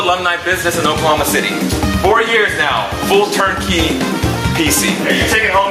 alumni business in Oklahoma City. Four years now, full turnkey PC. You take it home,